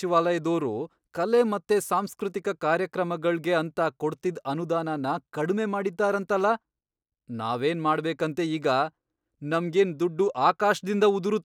ಸಚಿವಾಲಯ್ದೋರು ಕಲೆ ಮತ್ತೆ ಸಾಂಸ್ಕೃತಿಕ ಕಾರ್ಯಕ್ರಮಗಳ್ಗೆ ಅಂತ ಕೊಡ್ತಿದ್ ಅನುದಾನನ ಕಡ್ಮೆ ಮಾಡಿದಾರಂತಲ್ಲ, ನಾವೇನ್ ಮಾಡ್ಬೇಕಂತೆ ಈಗ, ನಮ್ಗೇನ್ ದುಡ್ಡು ಆಕಾಶ್ದಿಂದ ಉದುರುತ್ತಾ?!